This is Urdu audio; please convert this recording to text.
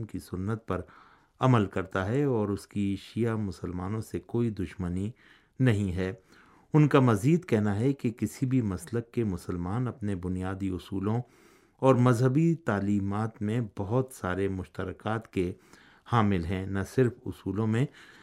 کی سنت پر عمل کرتا ہے اور اس کی شیعہ مسلمانوں سے کوئی دشمنی نہیں ہے ان کا مزید کہنا ہے کہ کسی بھی مسلک کے مسلمان اپنے بنیادی اصولوں اور مذہبی تعلیمات میں بہت سارے مشترکات کے حامل ہیں نہ صرف اصولوں میں